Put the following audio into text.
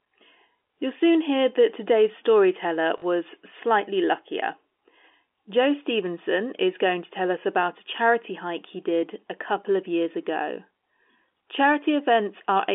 You'll soon hear that today's storyteller was slightly luckier. Joe Stevenson is going to tell us about a charity hike he did a couple of years ago. Charity events are a